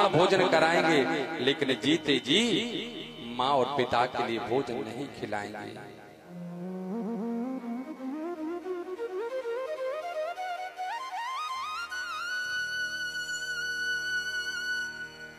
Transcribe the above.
भोजन कराएंगे लेकिन जीते जी माँ और पिता के लिए भोजन नहीं खिलाएंगे